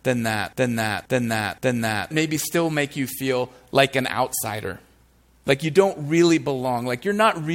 maybe still make you feel like an outsider, like you don't really belong, like you're not